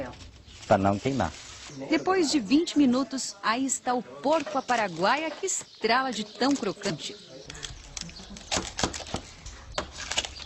Para não queimar. Depois de 20 minutos, aí está o porco a paraguaia que estrala de tão crocante.